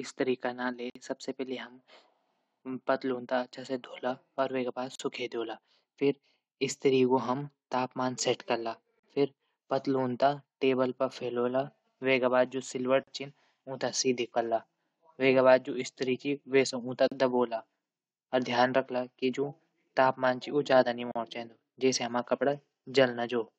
स्त्री कना तै सबसे पैली पतलून तै अच्छा से धोला। फिर वेक बाद सुखे दियोला। फिर स्त्री हम तापमान सैट करला। फिर पतलून तै टेबल पर फैले दियोला। वेक बाद जू सिलवटा छन ऊंथै सही करला। वेक बाद जू स्त्री च वेसे ऊंथै दबौला। अर ध्यान रखला कि तापमान च ऊ ज्यादा नी हूण चैंद। जैसे कपडा जल ना जौ।